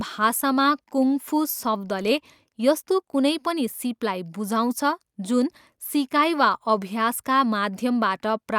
भाषामा, kung fu शब्दले यस्तो कुनै पनि सिपलाई बुझाउँछ जुन सिकाइ वा अभ्यासका माध्यमबाट